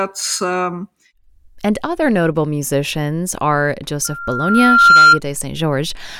Um, and other notable musicians are Joseph Bologna, Chevalier de Saint George.